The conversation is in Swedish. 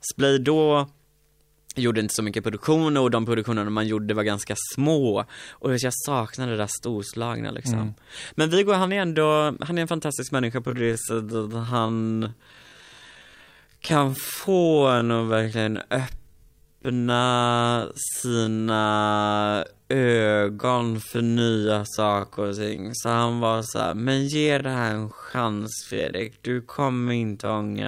Splay då gjorde inte så mycket produktioner och de produktionerna man gjorde var ganska små. Och jag saknade det där storslagna liksom. Mm. Men Viggo han är ändå, han är en fantastisk människa på det sättet att han kan få en att verkligen öppna sina ögon för nya saker och ting. Så han var så här, men ge det här en chans Fredrik, du kommer inte ångra